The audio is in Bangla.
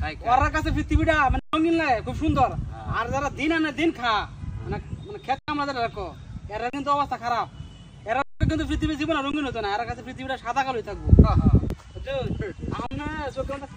কাছে পৃথিবীটা মানে রঙিন লাগে খুব সুন্দর আর যারা দিন আনে দিন খা মানে মানে খেত কামড়া যারা রাখো এরা কিন্তু অবস্থা খারাপ এরা চোখে কিন্তু পৃথিবীর জীবন রঙিন হতো না এরা কাছে পৃথিবীটা সাদা কালোই থাকবো